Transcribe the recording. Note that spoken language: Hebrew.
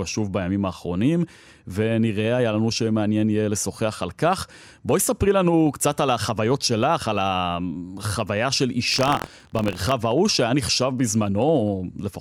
ושוב בימים האחרונים, ונראה, היה לנו שמעניין יהיה לשוחח על כך. בואי ספרי לנו קצת על החוויות שלך, על החוויה של אישה במרחב ההוא, שהיה נחשב בזמנו, או לפחות